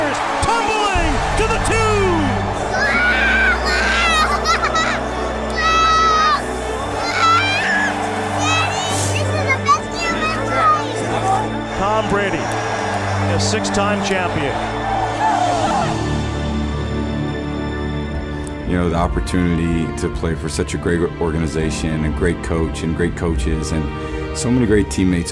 tumbling to the two! a six-time champion. You know, the opportunity to play for such a great organization, a great coach, and great coaches, and so many great teammates